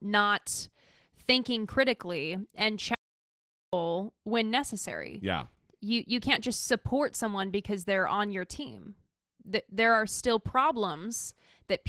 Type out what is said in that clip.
not thinking critically and people when necessary yeah you you can't just support someone because they're on your team Th- there are still problems that